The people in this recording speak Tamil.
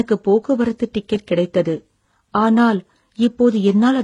எனக்கு போக்குவரத்து டிக்கெட் கிடைத்தது, ஆனால், இப்போது என்னால்